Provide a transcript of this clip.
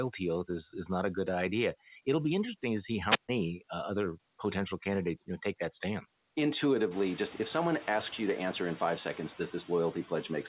loyalty oath is is not a good idea." It'll be interesting to see how many uh, other potential candidates you know take that stand intuitively just if someone asks you to answer in five seconds does this loyalty pledge make